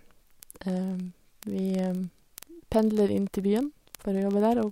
Vi pendler inn til byen for å jobbe der og